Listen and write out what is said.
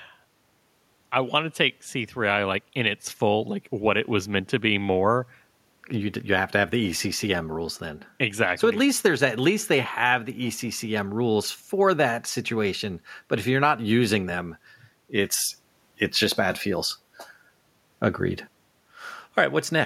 I want to take C3I like in its full, like what it was meant to be more. You you have to have the ECCM rules then. Exactly. So at least there's at least they have the ECCM rules for that situation. But if you're not using them, it's it's just bad feels. Agreed. All right, what's